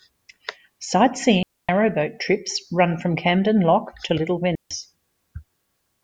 Sightseeing narrow-boat trips run from Camden Lock to Little Venice.